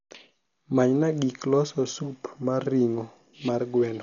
manyna gik loso sup mar ringo mar gweno